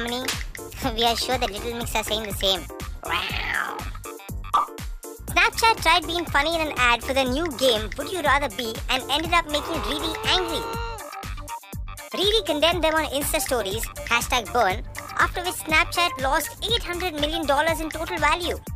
Harmony. we are sure that Little Mix are saying the same. Wow. Snapchat tried being funny in an ad for the new game Would You Rather Be and ended up making Riri angry. Riri condemned them on Insta stories, hashtag burn, after which Snapchat lost $800 million in total value.